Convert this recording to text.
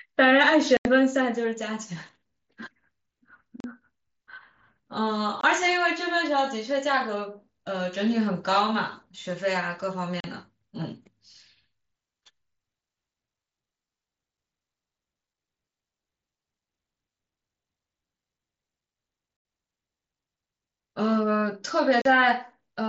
反正按学分算就是加钱。嗯、而且因为这边学校的确价格呃整体很高嘛，学费啊各方面的。嗯。呃，特别在